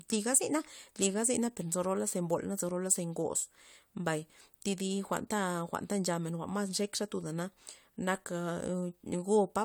tliga zyna tliga per nzo rola ze mbol nzo rola ze ngoz mbay thi jwa'n ta jwa'nta nchamen jwa'n mas nxek la tuda na na nak am ngo pap.